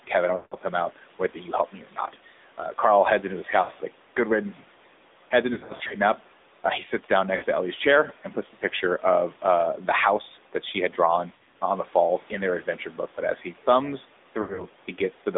Kevin. I'm him out, whether you help me or not. Uh, Carl heads into his house, like, good riddance, heads into his house, straighten up. Uh, he sits down next to Ellie's chair and puts the picture of uh, the house that she had drawn on the falls in their adventure book. But as he thumbs through, he gets to the